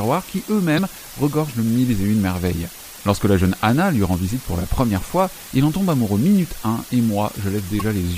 tiroirs qui eux-mêmes regorgent de mille et une merveilles. Lorsque la jeune Anna lui rend visite pour la première fois, il en tombe amoureux minute 1 et moi, je lève déjà les